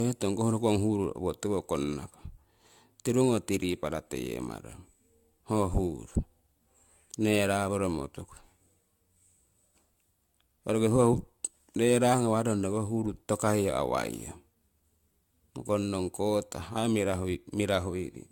huhetong ong koh rokong huru owotiwo konnakong tirungo tiripara teyeemarong ho huru neraworomo tuku. orukii ho nerangawarong roki ho huru totokaiyo awaiyong, nokongnong kotah aii mirahuiring